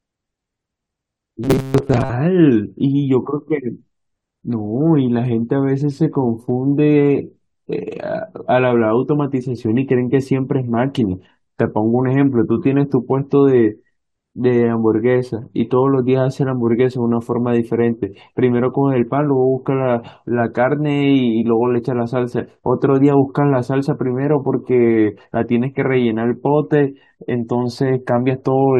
Sí, total. Y yo creo que no, y la gente a veces se confunde eh, a- al hablar de automatización y creen que siempre es máquina. Te pongo un ejemplo, tú tienes tu puesto de, de hamburguesa y todos los días hacen hamburguesa de una forma diferente. Primero coge el pan, luego buscas la, la carne y, y luego le echas la salsa. Otro día buscas la salsa primero porque la tienes que rellenar el pote, entonces cambias todo